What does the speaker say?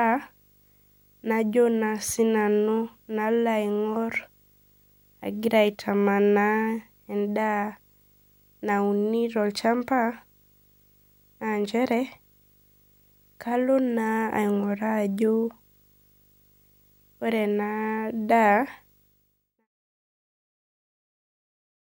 najo na sinanu nalo aingor agira aitamanaa endaa na uni tolchamba na nchere kalo nainguraa ajobore enadaa kaaterit enyor